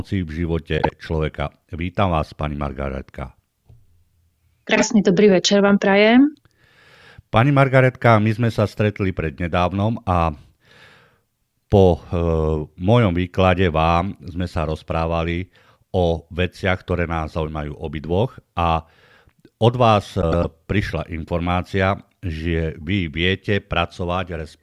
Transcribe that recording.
pomoci v živote človeka. Vítam vás, pani Margaretka. Krásny dobrý večer vám prajem. Pani Margaretka, my sme sa stretli nedávnom a po e, mojom výklade vám sme sa rozprávali o veciach, ktoré nás zaujímajú obidvoch a od vás e, prišla informácia, že vy viete pracovať,